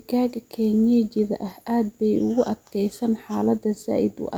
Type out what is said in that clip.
Digaaga kienyejidha ah aad bay ugu adkeystaan xaladhaa zaiid u